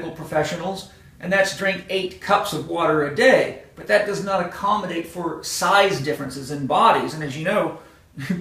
professionals, and that's drink eight cups of water a day. But that does not accommodate for size differences in bodies. And as you know,